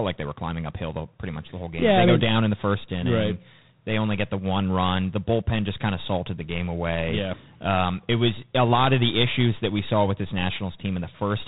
like they were climbing uphill pretty much the whole game. Yeah, they I go mean, down in the first inning. Right. They only get the one run. The bullpen just kind of salted the game away. Yeah. Um, it was a lot of the issues that we saw with this Nationals team in the first